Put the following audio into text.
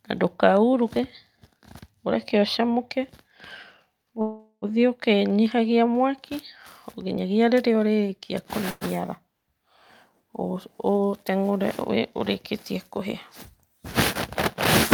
na ndũkauruge, ũreke ũcamũke, ũthiĩ ũkĩnyihagia mwaki, nginyagia rĩrĩa ũrĩrĩkia kũniara, ũũteng'ũre ũrĩkĩtie kũhĩa.